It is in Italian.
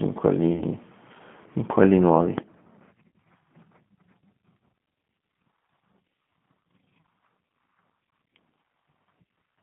in quelli, in quelli nuovi.